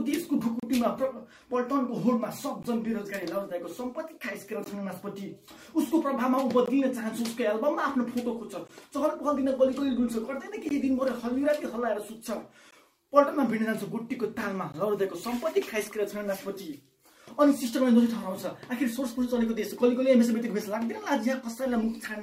देशको ढुकुटीमा पल्टनको होडमा सबजन बेरोजगारी लौजाएको सम्पत्ति खाइसकेर छैन नास्पति उसको प्रभावमा ऊ बदलिन चाहन्छु उसको एल्बममा आफ्नो फोटो खोज्छ चहल पहल दिन गली गली गुल्छ गर्दैन केही दिन बरु हल्लिराती हल्लाएर सुत्छ पल्टनमा भिड्न जान्छ गुट्टीको तालमा लडिदिएको सम्पत्ति खाइसकेर छैन नास्पत्ति अनि सिस्टममा दोषी ठहराउँछ आखिर सोर्स पुर्स चलेको देश कहिले कहिले एमएससी वृद्धिको भेस लाग्दैन आज यहाँ कसैलाई मुख छाड्न